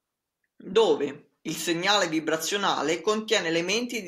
Dove: il segnale vibrazionale contiene elementi